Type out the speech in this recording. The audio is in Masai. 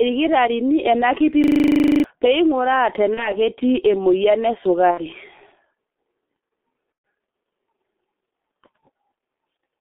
ilkitarrini ena kipimoto pee einguraa tenaa ketii emoyian esukari.